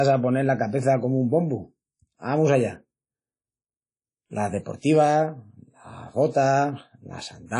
a ponel la cabeça comu un bombu. Amus allá, las deportivas, las botas, las